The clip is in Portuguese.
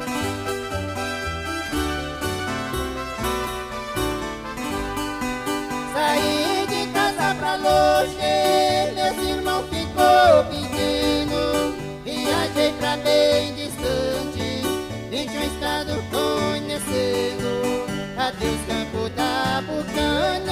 gente um estado conhecido a Adeus campo da bucana